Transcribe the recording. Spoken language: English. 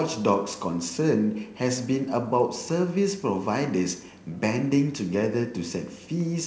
watchdog's concern has been about service providers banding together to set fees